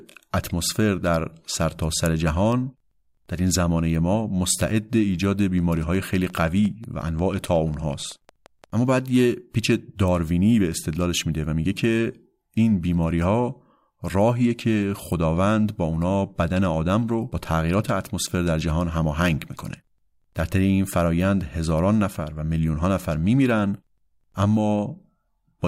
اتمسفر در سرتاسر سر جهان در این زمانه ما مستعد ایجاد بیماری های خیلی قوی و انواع تاون هاست اما بعد یه پیچ داروینی به استدلالش میده و میگه که این بیماری ها راهیه که خداوند با اونا بدن آدم رو با تغییرات اتمسفر در جهان هماهنگ میکنه در طی این فرایند هزاران نفر و میلیون ها نفر میمیرن اما با